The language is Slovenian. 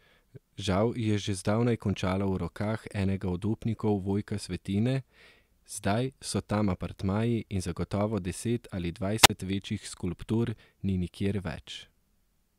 Žal je že zdavnaj končala v rokah enega od upnikov Vojka Svetine, zdaj so tam apartmaji in zagotovo deset ali dvajset večjih skulptur ni nikjer več.